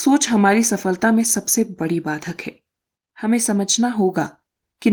सोच हमारी सफलता में सबसे बड़ी बाधक है हमें समझना होगा कि